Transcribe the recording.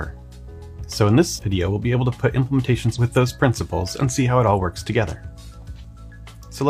So in this video, we'll be able to put implementation with those principles and see how it all works together. So